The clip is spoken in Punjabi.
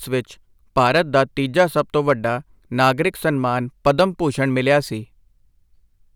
ਵਿੱਚ ਭਾਰਤ ਦਾ ਤੀਜਾ ਸਭ ਤੋਂ ਵੱਡਾ ਨਾਗਰਿਕ ਸਨਮਾਨ ਪਦਮ ਭੂਸ਼ਣ ਮਿਲਿਆ ਸੀ।